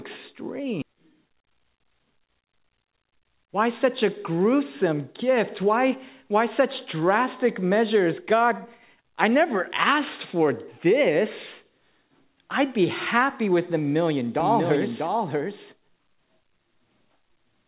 extreme? Why such a gruesome gift? Why, why such drastic measures? God, I never asked for this. I'd be happy with the million dollars.